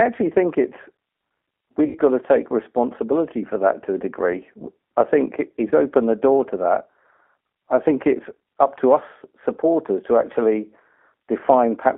actually think it's we've got to take responsibility for that to a degree. I think he's opened the door to that. I think it's up to us supporters to actually define perhaps